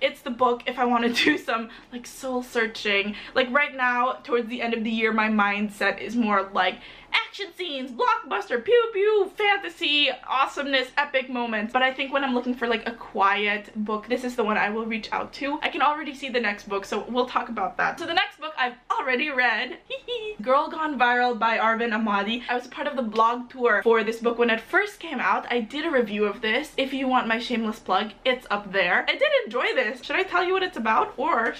it's the book if I want to do some like soul searching. Like right now, towards the end of the year, my mindset is more like action scenes, blockbuster, pew pew, fantasy, awesomeness, epic moments. But I think when I'm looking for like a quiet book, this is the one I will reach out to. I can already see the next book, so we'll talk about that. So the next book I've already read, Girl Gone Viral by Arvin Ahmadi. I was part of the blog tour for this book when it first came out. I did a review of this. If you want my shameless plug, it's up there. I did enjoy this. Should I tell you what it's about or